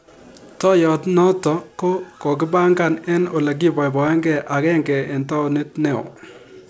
Toiyot notok ko kokipangan eng ole kibaybaeke agenge eng taonit neoo.